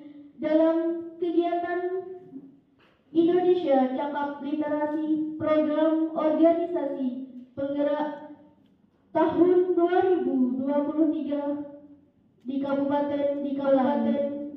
dalam kegiatan Indonesia Cakap Literasi Program Organisasi Penggerak tahun 2023 di Kabupaten Melawi.